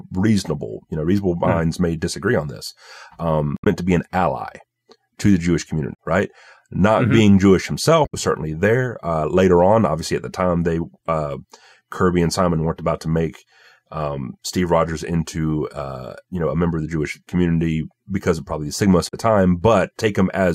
reasonable. You know, reasonable hmm. minds mm. may disagree on this, um, meant to be an ally to the Jewish community, right? not mm-hmm. being Jewish himself, was certainly there. Uh, later on, obviously, at the time, they uh, Kirby and Simon weren't about to make um, Steve Rogers into uh, you know a member of the Jewish community because of probably the stigma the time. But take him as